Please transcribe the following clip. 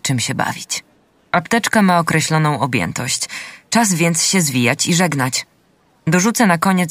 czym się bawić. Apteczka ma określoną objętość. Czas więc się zwijać i żegnać. Dorzucę na koniec